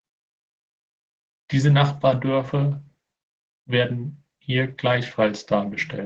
Diese Nachbardörfer werden hier gleichfalls dargestellt.